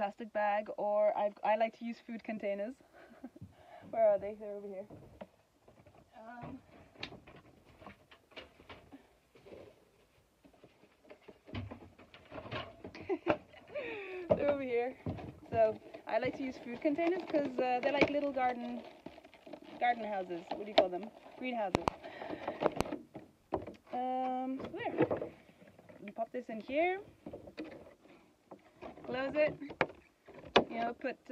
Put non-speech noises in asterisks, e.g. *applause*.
plastic bag or I've, i like to use food containers. *laughs* Where are they? They're over here. Um, here. So I like to use food containers because uh, they're like little garden, garden houses. What do you call them? Greenhouses. Um, so there. You pop this in here. Close it. You know, put